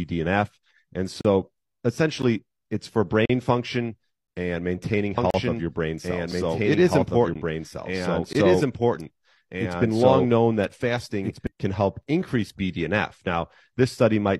BDNF. And so essentially, it's for brain function and maintaining health of your brain cells. So it is important. And so it's been long known that fasting can help increase BDNF. Now, this study might